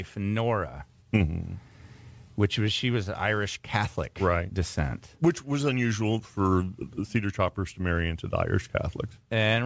Nora. Mm-hmm which was she was Irish Catholic right. descent, which was unusual for cedar choppers to marry into the Irish Catholics, and